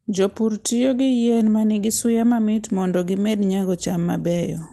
Jopur tiyo gi yien ma nigi suya mamit mondo gimed nyago cham mabeyo.